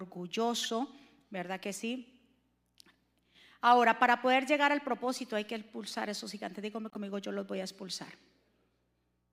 orgulloso, ¿verdad que sí? Ahora, para poder llegar al propósito hay que expulsar esos gigantes. Dígame conmigo, yo los voy a expulsar.